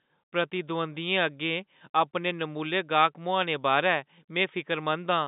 प्रतिद्वंदियें अग्गें अपने नमुल्ले गाह्क मुहाने बारै में फिकरमंद आं।